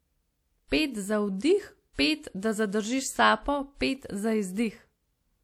Pet za vdih, pet, da zadržiš sapo, pet za izdih.